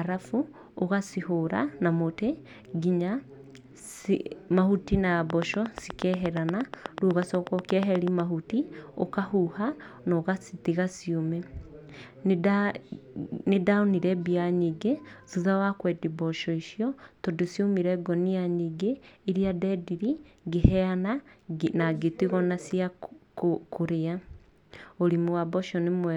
arabu ũgacihũra na mũtĩ nginya mahuti na mboco cikeherana. Rĩu ũgacoka ũkeheria mahuti, ũkahuha na ũgacitiga ciũme. Nĩ ndonire mbia nyingĩ thutha wa kwendia mboco icio, tondũ cioimire ngũnia irĩa ndendirie, ngĩheana na ngĩtiguo na ciakũrĩa. Ũrĩmi wa mboco nĩ mwega